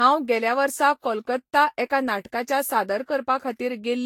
हांव गेल्या वर्सा कोलकत्ता एका नाटकाच्या सादर करपा खातीर गेल्ली